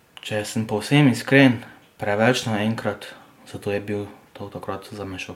Če sem povsem iskren, preveč naenkrat, zato je bil to takrat zame